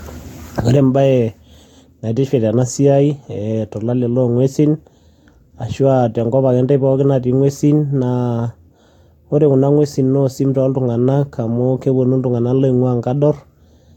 Ore baye natiship ena siai eeh tona liilo enkuesin ashuu te nkopang itee natii kwuesin. Naa ore kuna nkuesin nosuum to ltung'anak amu keeponu ltung'anak leing'uaa nkaadoor,